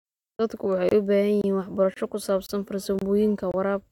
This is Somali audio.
Dadku waxay u baahan yihiin waxbarasho ku saabsan farsamooyinka waraabka.